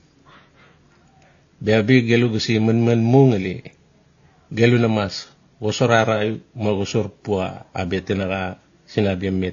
Bia bi gelu ga se manman mu ngali gelu na mas xosar ararai ma xosar pua abia tinaxa siin abia met